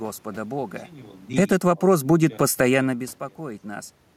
Господа Бога. Этот вопрос будет постоянно беспокоить нас.